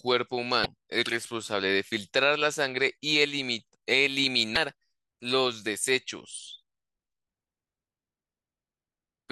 cuerpo humano es responsable de filtrar la sangre y elimi- eliminar los desechos?